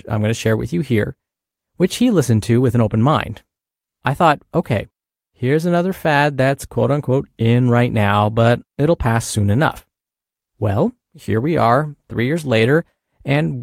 I'm going to share with you here, which he listened to with an open mind. I thought, okay, here's another fad that's quote unquote in right now, but it'll pass soon enough. Well, here we are, three years later, and